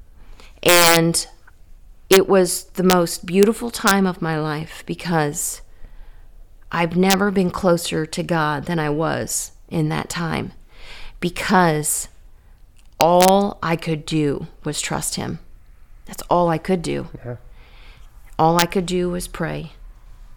and it was the most beautiful time of my life because i've never been closer to god than i was in that time because all i could do was trust him that's all i could do yeah. all i could do was pray